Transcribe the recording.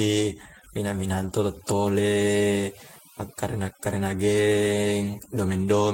mina-minahang todo attole akarena-karena geng domeng-domeng